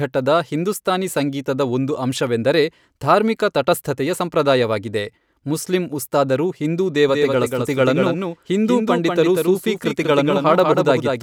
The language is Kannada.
ಕಾಲಘಟ್ಟದ ಹಿಂದೂಸ್ತಾನಿ ಸಂಗೀತದ ಒಂದು ಅಂಶವೆಂದರೆ ಧಾರ್ಮಿಕ ತಟಸ್ಥತೆಯ ಸಂಪ್ರದಾಯವಾಗಿದೆ, ಮುಸ್ಲಿಂ ಉಸ್ತಾದರು ಹಿಂದೂ ದೇವತೆಗಳ ಸ್ತುತಿಗಳನ್ನೂ, ಹಿಂದೂ ಪಂಡಿತರು ಸೂಫಿ ಕೃತಿಗಳನ್ನೂ ಹಾಡಬಹುದಾಗಿತ್ತು.